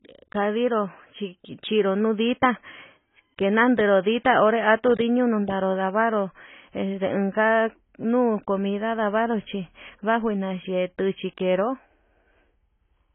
kadiro chinruu no'o ditá kenanderu ditá onre ñuu diño, nundaru ndavaru este nunka nuu comida ndavaru chí baju nayetuu xhikenro.